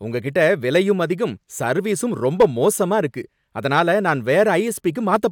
உங்ககிட்ட விலையும் அதிகம், சர்வீஸும் ரொம்ப மோசமா இருக்கு, அதனால நான் வேற ஐஎஸ்பிக்கு